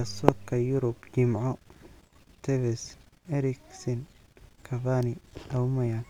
Sokka Yurub Jimco:Tevez, Eriksen, Cavani, Aubameyang,